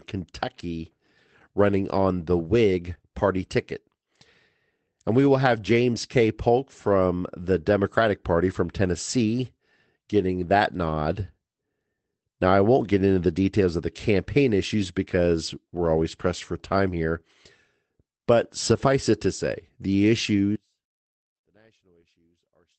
Kentucky running on the Whig party ticket. And we will have James K. Polk from the Democratic Party from Tennessee getting that nod. Now, I won't get into the details of the campaign issues because we're always pressed for time here, but suffice it to say, the issues,